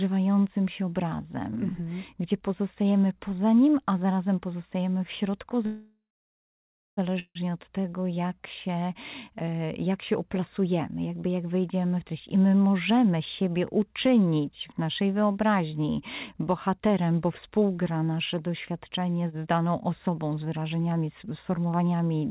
rozgrywającym się obrazem, mhm. gdzie pozostajemy poza nim, a zarazem pozostajemy w środku, zależnie od tego, jak się, y, jak się oplasujemy, jakby jak wejdziemy w treść. I my możemy siebie uczynić w naszej wyobraźni bohaterem, bo współgra nasze doświadczenie z daną osobą, z wyrażeniami, z sformułowaniami